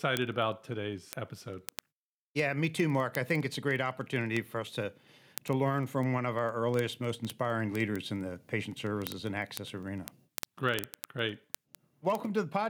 excited about today's episode. Yeah, me too, Mark. I think it's a great opportunity for us to to learn from one of our earliest, most inspiring leaders in the patient services and access arena. Great, great. Welcome to the